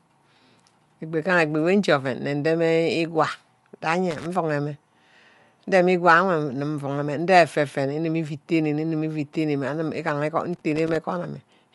ne-egbi gaha egbi were njeˈovun nine nideme íwah. gaje niuuneme nidem iwah weh nde afere-ferene nnimivi taneme. ninmivi-taneme. igame igon. nikume iuu